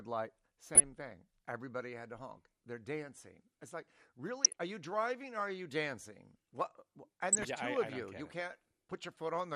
light, same thing. Everybody had to honk. They're dancing. It's like, really? Are you driving or are you dancing? What? And there's yeah, two I, of I you. You it. can't put your foot on the